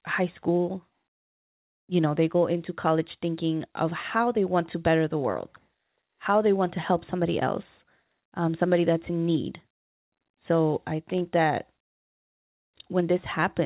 high school, you know, they go into college thinking of how they want to better the world, how they want to help somebody else, um, somebody that's in need. So I think that when this happens,